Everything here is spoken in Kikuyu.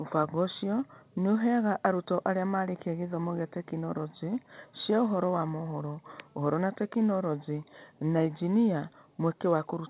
Mũbango ũcio nĩ ũheaga arutwo arĩa marĩkia gĩthomo kĩa tekinoronjĩ cia ũhoro wa mohoro (Ũhoro na Teknoroji) na injinia mweke wa kũruta